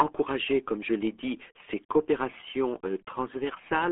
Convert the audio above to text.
encourager, comme je l'ai dit, ces coopérations transversales